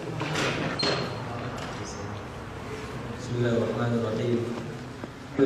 بسم الله الرحمن الرحيم